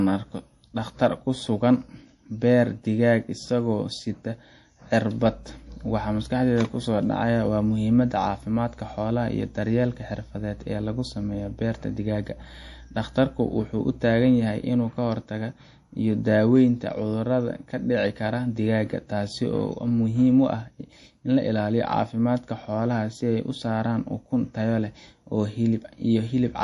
arko dhakhtar ku sugan beer digaag isagoo sita cirbad, waxa maskaxdayda kusoo dhacaya muhiimada caafimaadka xoolaha iyo daryeelka xirfadeed ee lagu sameeyo beerta digaaga. Dhakhtarku wuxuu u taagan yahay ka hortagga iyo daaweynta cudurrada ka dhici kara digaaga, taas oo muhiim u ah in la ilaaliyo caafimaadka xoolaha si ay u soo saaraan ukun tayo leh iyo hilib